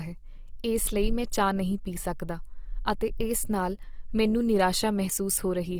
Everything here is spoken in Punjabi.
ਹੈ ਇਸ ਲਈ ਮੈਂ ਚਾਹ ਨਹੀਂ ਪੀ ਸਕਦਾ ਅਤੇ ਇਸ ਨਾਲ ਮੈਨੂੰ ਨਿਰਾਸ਼ਾ ਮਹਿਸੂਸ ਹੋ ਰਹੀ